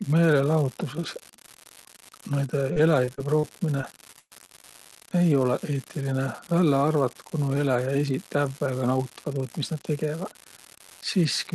Meelelahotusõs naidõ eläjide pruukminõ ei olõq eetiline, vällä arvat, ku nuuq eläjäq esiq tävvega nautvaq tuud, mis nä tegeväq. Sis